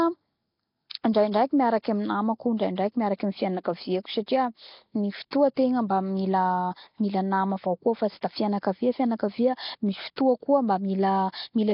ndaindraiky miaraky namako ndraindraiky miaraky amy fianakaviako satria misy fotoa tegna mba mila nama avao koa fa tsy da fianakavia fianakavia avao koa misy fotoa koa mba mila mila